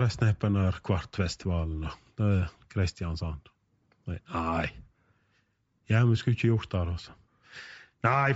reist ned på den Kvartfestivalen, da. Det er Kristiansand. Nei. Ja, vi skulle ikke gjort det, altså. Nei,